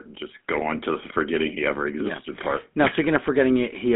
and just go on to the forgetting he ever existed yeah. part. Now, speaking of forgetting he